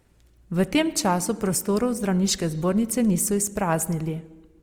V tem času prostorov zdravniške zbornice niso izpraznili.